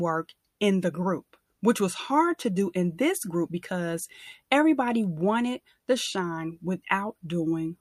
in the group, which was hard to do in this group because everybody wanted the shine without doing